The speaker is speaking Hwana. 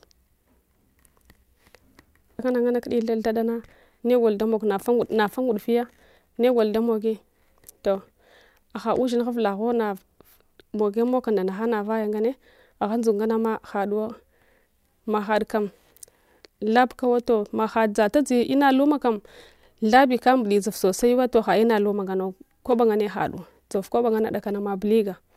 konungana thad thadana negol damog nafa nafa ngudufiya negol damogi toh aha ushinho mogi mogka ndanahan navaya nganne agha ndzok ngannama haduwa mahad kam thabukawo toh mahad dzata dzi ina lumakam thabi kambudi dzov sosaiwa toh ha’ina luma ngannu kw aba nganne hadu dzov kwaba nhana kudakanama buliga